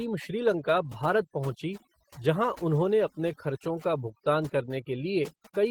team Sri Lanka Bharat पहुँची जहाँ उन्होंने अपने खर्चों का भुगतान करने के लिए कई